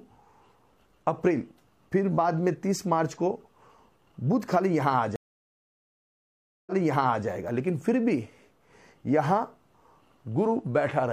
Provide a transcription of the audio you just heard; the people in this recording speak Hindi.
अप्रैल फिर बाद में तीस मार्च को बुध खाली यहाँ आ जाएगा लेकिन फिर भी यहाँ गुरु बैठा